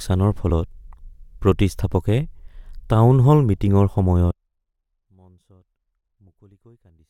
লোকচানৰ ফলত প্ৰতিষ্ঠাপকে টাউনহল মিটিঙৰ সময়ত